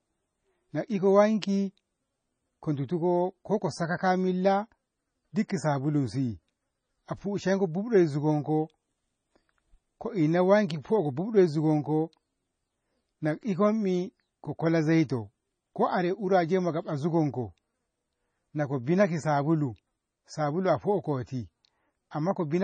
na iko wanki ko ndutu ko kosa ka milla duk ki sabulunsi a fusheko bukdon zugonko nako ikommi ko kola zaito ko are uraje makaba zugonki nako bina kisabulu, sabulu a foakoti amma ko bina